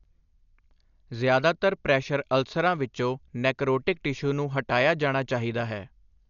ਜ਼ਿਆਦਾਤਰ ਪ੍ਰੈਸ਼ਰ ਅਲਸਰਾਂ ਵਿੱਚੋਂ ਨੈਕਰੋਟਿਕ ਟਿਸ਼ੂ ਨੂੰ ਹਟਾਇਆ ਜਾਣਾ ਚਾਹੀਦਾ ਹੈ।